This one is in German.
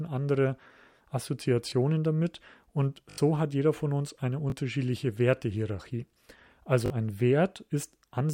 andere Assoziationen damit. Und so hat jeder von uns eine unterschiedliche Wertehierarchie. Also ein Wert ist an